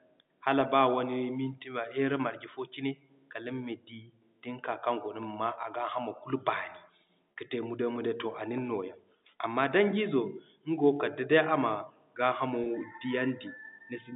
hala ba wani minti heura marje fo cine kaliŋ ma di, din ka kan guna a ga hamo kulu baani ka te muday muday. To a nini nooya. Amman danji zo nga wo kala da day ama g'a hamo diyandi nisi